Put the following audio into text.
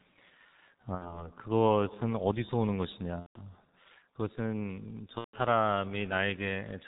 그것은 어디서 오는 것이냐? 그것은 저 사람이 나에게